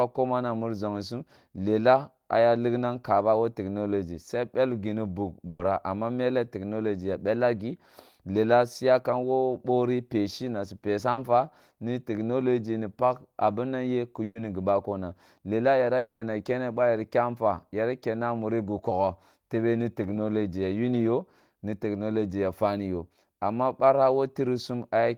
koamn ah muri zongsum, lelah ah ya tikna kabag woh technology, suya bel gi ni buk borah amma melleh, technology ya bellah gi, lelah su yakam woh bohri pesigina su pesha fwa, ni technology ni pak abin nan ye ki yuni gi bakuna lelah yira na kenneh ba yer kyah fwa yera kenna ah mura go kogho tebe ni technology ya yunī yoh, ni technology ya faniyoh amma barah woh terisum ya